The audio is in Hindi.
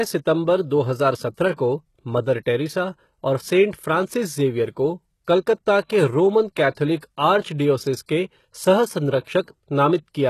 सितंबर दो हज़ार सत्रह को, मदर टेरेसा और सेंट फ़्रांसिस ज़ेवियर को कलकत्ता के रोमन कैथोलिक आर्चडीओसीज़ के सह संरक्षक नामित किया